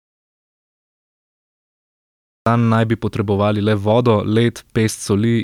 zanj naj bi potrebovali le vodo, led, pest soli